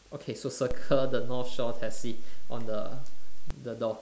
okay so circle the north shore taxi on the the door